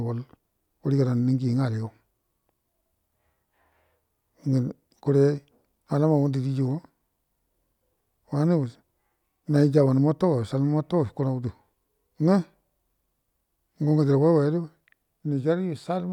wariga dan ningi ngə aligau kure ngən də diyo wanə naji jaban moto ga usal moto kurau gədə ngə ngu ngəde re agoya gədo nigerya sad